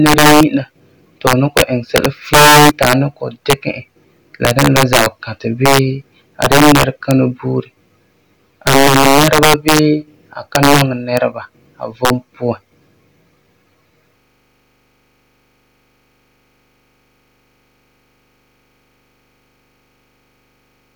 nɛremina ti fu ni kɔ'ɔm iŋɛ sɛla fii ti a ni kɔ'ɔm dikɛ e ti a dɛna zabe-kãtɛ bii, a de la nɛrekani buuri. A nɔŋɛ nɛreba bii a ka nɔŋɛ nɛreba a vom puan.